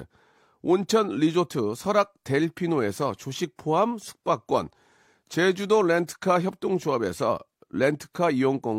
온천 리조트 설악 델피노에서 조식 포함 숙박권, 제주도 렌트카 협동조합에서 렌트카 이용권과